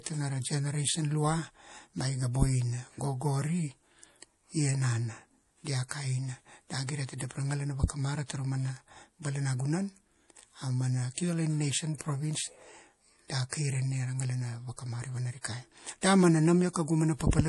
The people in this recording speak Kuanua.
tana ra generation lua, ba iga boina. Go gori, i enana, dia kaina. Da gire tadap ra ngalana vakamara tara mana, balanagunan, aumana kidoloina nation, province da kairane ra ngalana vakamara i vanarikai. Damana nam ia kaugu mana papala